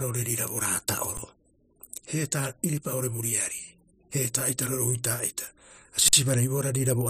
oo'ore riira bo raata'oro. Heetaa'iripa oo'ore bo riari, heetaa'iita roo'ore oitaa'ita. A sisibareibohara riira bo